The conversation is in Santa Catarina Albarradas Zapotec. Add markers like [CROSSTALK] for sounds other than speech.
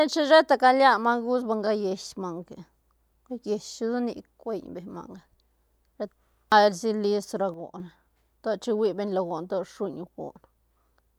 chin sheta calian manga gust ba nga llesh manga que, ga lleshi don nic cueñ beñ manga [UNINTELLIGIBLE] list ra goon to chi hui beñ lo goon to shuñ goon